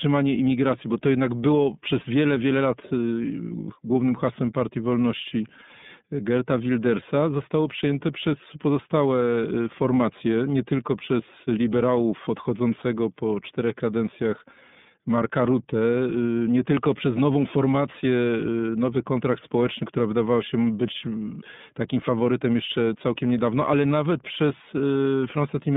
powstrzymanie imigracji, bo to jednak było przez wiele, wiele lat y, głównym hasłem Partii Wolności y, Gerta Wildersa, zostało przyjęte przez pozostałe formacje, nie tylko przez liberałów odchodzącego po czterech kadencjach Marka Rutte, y, nie tylko przez nową formację, y, nowy kontrakt społeczny, która wydawała się być y, takim faworytem jeszcze całkiem niedawno, ale nawet przez Franza